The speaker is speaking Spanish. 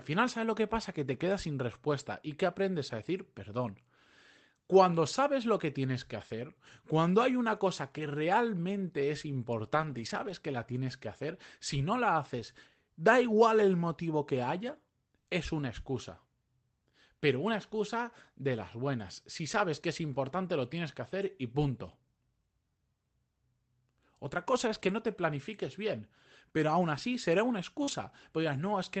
final, ¿sabes lo que pasa? Que te quedas sin respuesta y que aprendes a decir perdón. Cuando sabes lo que tienes que hacer, cuando hay una cosa que realmente es importante y sabes que la tienes que hacer, si no la haces, da igual el motivo que haya, es una excusa pero una excusa de las buenas. Si sabes que es importante, lo tienes que hacer y punto. Otra cosa es que no te planifiques bien, pero aún así será una excusa. Podrías pues no, es que